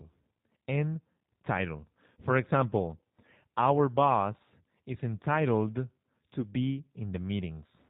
Entitle. For example, our boss is entitled to be in the meetings.